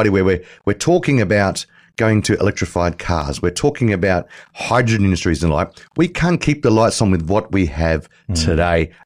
where we're we're talking about going to electrified cars. We're talking about hydrogen industries and the like. We can't keep the lights on with what we have mm. today